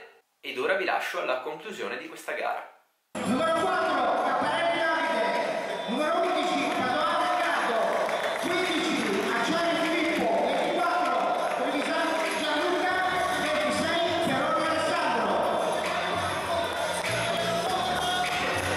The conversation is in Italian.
ed ora vi lascio alla conclusione di questa gara. Numero 4!